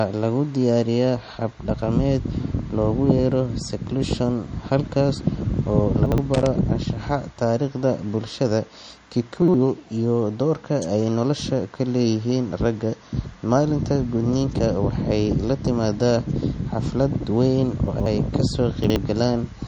lagu diyaariyaa hab dhaqameed loogu yeero seclusion, halkaas oo lagu baro anshaxa, taariikhda bulshada Kikuyu, iyo doorka ay nolosha ku leeyihiin ragga. Maalinta gudniinka waxay la timaadaa xaflad weyn oo ay kasoo qayb galaan